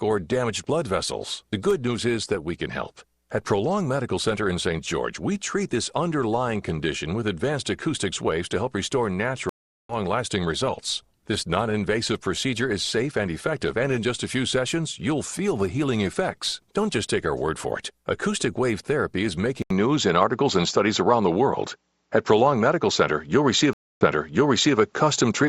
or damaged blood vessels. The good news is that we can help. At Prolong Medical Center in St. George, we treat this underlying condition with advanced acoustics waves to help restore natural long lasting results. This non invasive procedure is safe and effective, and in just a few sessions, you'll feel the healing effects. Don't just take our word for it. Acoustic wave therapy is making news in articles and studies around the world. At Prolong Medical Center, you'll receive a custom